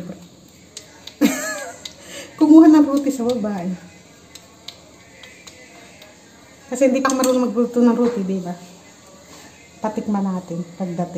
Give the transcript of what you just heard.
Kumuha ng ruti sa baba. Eh. Kasi hindi pa ako marunong magluto ng ruti, di ba? Patikman natin pagdating.